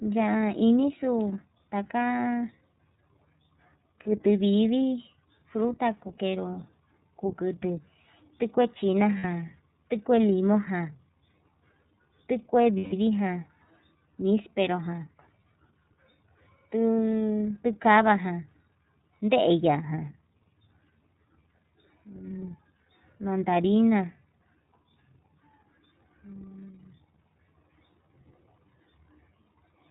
Ya'á inixu taka nrute vidii fruta kukeru, kutu tukua china ján tu kue lima ján tukue vidii ján, mispero ján nduu tukavaján ndeya ján mandarina.